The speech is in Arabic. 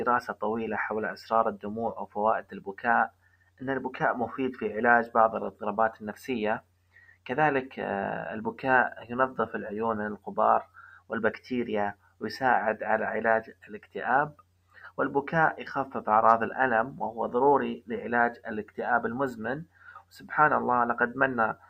دراسة طويلة حول أسرار الدموع وفوائد البكاء أن البكاء مفيد في علاج بعض الاضطرابات النفسية كذلك آه، البكاء ينظف العيون من الغبار والبكتيريا ويساعد على علاج الاكتئاب والبكاء يخفف أعراض الألم وهو ضروري لعلاج الاكتئاب المزمن سبحان الله لقد من